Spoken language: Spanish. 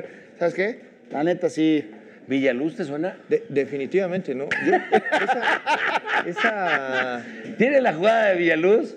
¿sabes qué? La neta sí, Villaluz, ¿te suena? definitivamente, ¿no? Yo, esa, esa... ¿Tiene la jugada de Villaluz?